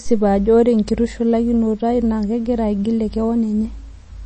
tisipa ajo ore enkitushulakinoto ai naakegira aigil o kewon enye